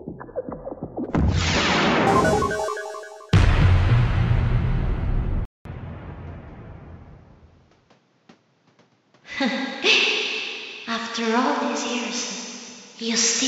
After all these years, you still